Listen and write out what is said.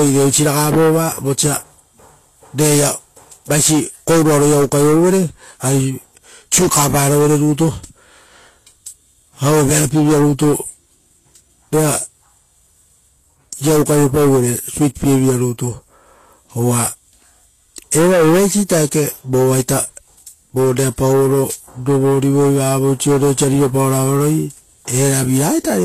Oire oisi raga vova vosa reraia vaisiaroia ukaio-uvere, ari suka parovere rutu, auo vearopie vira rutu, rera iaa ukaio pauvere suit pievira rutu. Uva era evaisita ekee vovaita vo rera pauoro, rovurivoi vavoisiore osa riropaoro avaroi era viaita ari